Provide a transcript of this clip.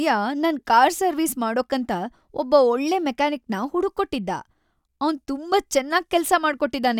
ನನ್ car service ಮಾಡೋಕಂತ ಒಬ್ಬ ಒಳ್ಳೆ ಮೆಕಾನಿಕ್‌ನ ಹುಡುಕ್ಕೊಟ್ಟಿದ್ದ, ಅವ್ನು ತುಂಬಾ ಚೆನಾಗ್‌ ಕೆಲ್ಸ ಮಾಡ್ಕೊಟ್ಟಿದಾನೆ.